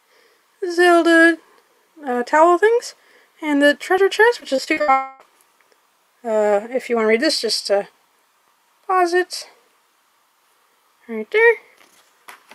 Zelda uh, towel things. And the treasure chest, which is super Uh, if you want to read this, just uh, pause it. Right there.